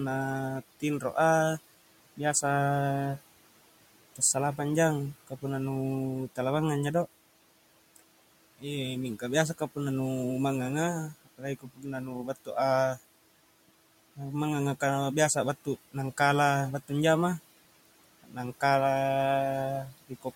tinro a biasa ta salapang jang ka punna nu tala mangngang ja do mingka biasa ka punna mangngang apalagi ka punna nu battua mangngang a ka biasa battu a'nangkala battu anjama, a'nangkala ri